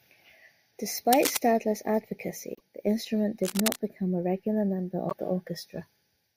Despite Stadler's advocacy the instrument did not become a regular member of the orchestra.